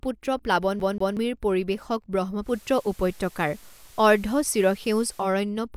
ব্ৰহ্মপুত্ৰ প্লাৱনভূমিৰ পৰিৱেশক ব্ৰহ্মপুত্ৰ উপত্যকাৰ অৰ্ধ চিৰসেউজ অৰণ্য